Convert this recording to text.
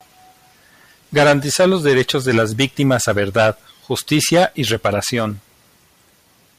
Garantizar los derechos de las víctimas a verdad, justicia y reparación.